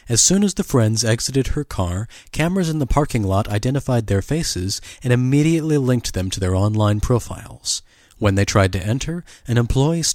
As soon as the friends exited her car, cameras in the parking lot identified their faces and immediately linked them to their online profiles. When they tried to enter, an employee